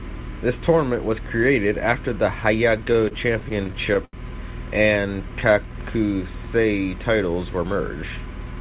This tournament was created after the Hayago Championship and Kakusei titles were merged.